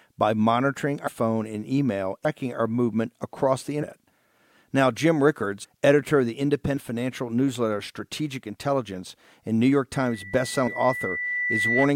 by monitoring our phone and email tracking our movement across the internet. Now, Jim Rickards, editor of the independent financial newsletter Strategic Intelligence and New York Times bestselling author, is warning